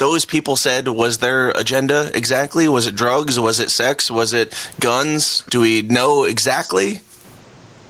those people said was their agenda exactly? Was it drugs? Was it sex? Was it guns? Do we know exactly?